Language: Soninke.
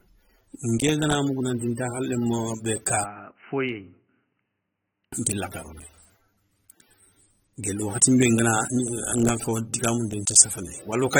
nké gana mougou nanti ntakhaléma bé ka fo yéyi, nti lakhé ronéyi, guéli wakhati ngana nga nkhawa digamounou téy nti séféné wala wo ka